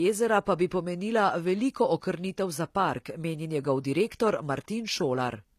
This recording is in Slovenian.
jezera pa bi pomenila veliko okrnitev za park, meni njegov direktor Martin Šolar.